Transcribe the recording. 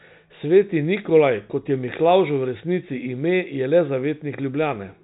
Sveti Nikolaj, kot je Miklavžu v resnici ime, je le zavetnik Ljubljane.